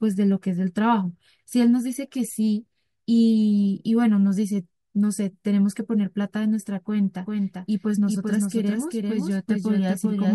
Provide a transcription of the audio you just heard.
pues de lo que es del trabajo. Si él nos dice que sí y, y bueno, nos dice, no sé, tenemos que poner plata en nuestra cuenta y pues nosotras queremos, pues yo te podría decir como,